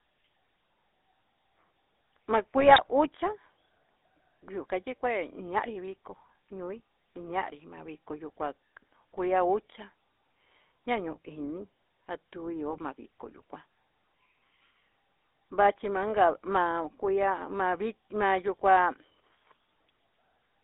makuiya uchiá nikanikué ñavii vikó ñuí ñanri ma'a viko yuu kuá kuia ucha'a ña'a kuu kimi'i xatuí yo'o ma'a viko yuu kuá machimanka ma'a kuya'a yi'á ma'a vidma'a yuu kuá